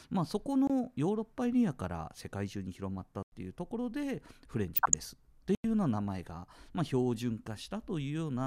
まあ、そこのヨーロッパエリアから世界中に広まったっていうところでフレンチプレスっていうような名前が、まあ、標準化したというような